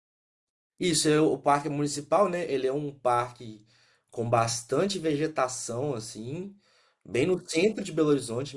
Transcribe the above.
Isso é o parque municipal, né? Ele é um parque com bastante vegetação assim, bem no centro de Belo Horizonte